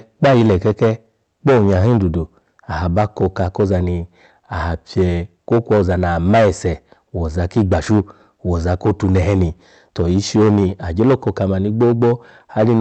kpa ayi likeke kpo onya hin dudu aha koka koza ni aha pye kwokwo ozani aha ese woza kigbashu, woza, kotunehe ni, to ishi oni agyo koka mani gbogbo hari no